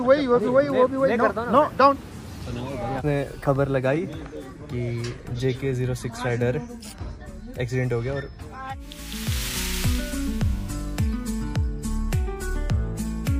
वही वो भी वही वो भी वही नो डाउन ने खबर लगाई कि जे के ज़ीरो सिक्स राइडर एक्सीडेंट हो गया और